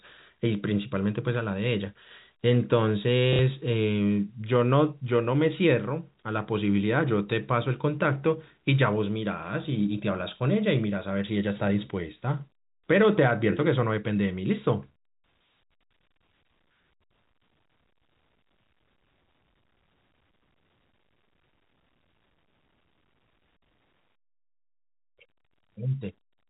y principalmente pues a la de ella. Entonces, eh, yo no, yo no me cierro a la posibilidad, yo te paso el contacto y ya vos mirás y, y te hablas con ella y mirás a ver si ella está dispuesta. Pero te advierto que eso no depende de mí, listo. Excelente.